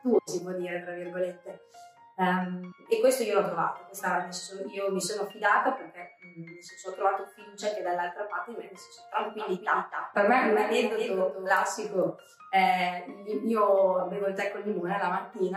tuo, si può dire, tra virgolette. Um, e questo io l'ho trovato, questa, senso, io mi sono fidata perché mh, mm, ho trovato fiducia che dall'altra parte mi ha nel cioè, tranquillità. Per me un aneddoto classico, eh, io bevo il tè con limone la mattina,